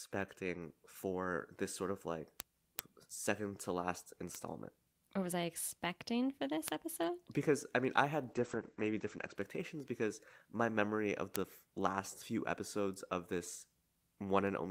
expecting for this sort of like second to last installment? Or was I expecting for this episode? Because I mean, I had different, maybe different expectations because my memory of the f- last few episodes of this one and only